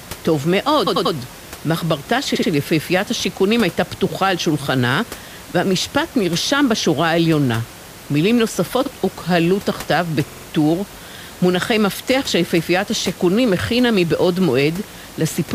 טוב מאוד. מחברתה של יפהפיית השיכונים הייתה פתוחה על שולחנה, והמשפט נרשם בשורה העליונה. מילים נוספות הוקהלו תחתיו בטור, מונחי מפתח שיפיפיית השכונים הכינה מבעוד מועד לסיפור